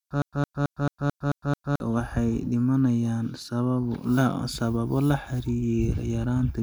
waxay dhimanayaan sababo la xiriira yaraanta